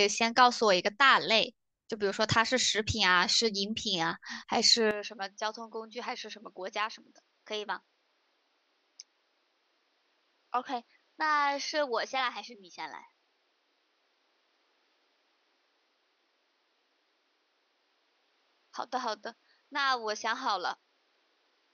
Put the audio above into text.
先告诉我一个大类，就比如说它是食品啊，是饮品啊，还是什么交通工具，还是什么国家什么的，可以吗？OK，那是我先来还是你先来？好的，好的，那我想好了。